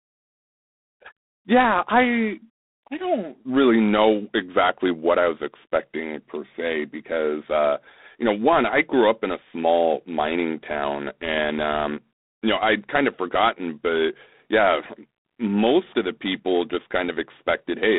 Yeah, I I don't really know exactly what I was expecting per se because uh you know, one, I grew up in a small mining town and um you know, I'd kind of forgotten, but yeah, most of the people just kind of expected, "Hey,